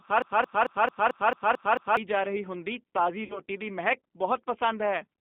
ਜਾ ਰਹੀ ਹੁੰਦੀ ਤਾਜ਼ੀ ਰੋਟੀ ਦੀ ਮਹਿਕ ਬਹੁਤ ਪਸੰਦ ਹੈ।